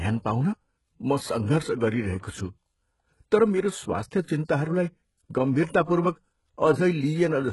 ध्यान पाउन म सङ्घर्ष गरिरहेको छु तर मेरो स्वास्थ्य चिन्ताहरूलाई गम्भीरतापूर्वक अझै लिइएन